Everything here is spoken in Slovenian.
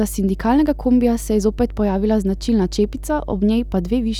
sindikalnega kombija se je zopet pojavila značilna čepica, ob njej pa dve višji